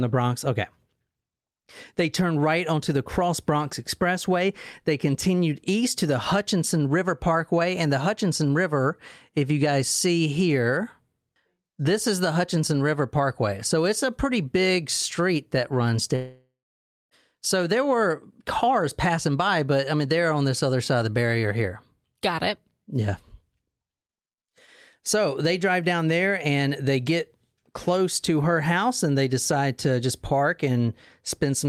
the Bronx? Okay. They turned right onto the Cross Bronx Expressway. They continued east to the Hutchinson River Parkway. And the Hutchinson River, if you guys see here, this is the Hutchinson River Parkway. So it's a pretty big street that runs down So there were cars passing by, but I mean, they're on this other side of the barrier here. Got it. Yeah. So they drive down there and they get close to her house and they decide to just park and spend some